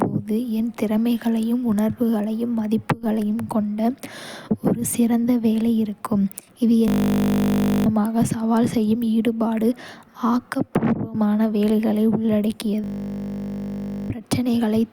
போது என் திறமைகளையும், உணர்வுகளையும், மதிப்புகளையும் கொண்ட ஒரு சிறந்த வேலை இருக்கும். இது, புத்திசாலித்தனமாக சவால் செய்யும் ஈடுபாடு, ஆக்கப்பூர்வமான வேலைகளை உள்ளடக்கியது, பிரச்சினைகளை